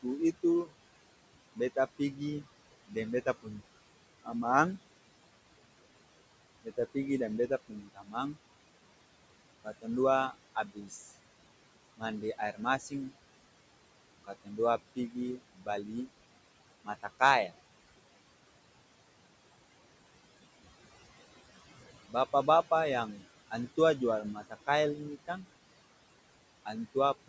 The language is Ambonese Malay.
itu beta pigi deng beta pung tamang, beta pigi deng beta pung tamang, katong dua abis mandi aer masing, katong dua pigi bali mata kael. Bapa-bapa yang antua jual mata kael ini kang, antua